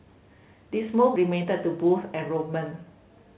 this move implemented to boost enrolment